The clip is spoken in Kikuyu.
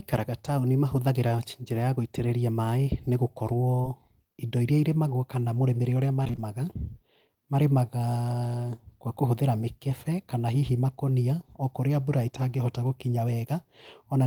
maikaraga taũni mahũthagĩra njĩra ya gũitĩrĩria maĩ nĩ gũkorwo indo iria irĩmagwo kana mũrĩmĩre ũrĩa marĩmaga, marĩmaga gwa kũhũthĩra mĩkebe kana hihi makũnia o kũrĩa mbura ĩtangĩhota gũkinya wega on